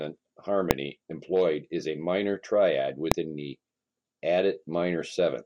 harmony employed is a minor triad with an added minor seventh.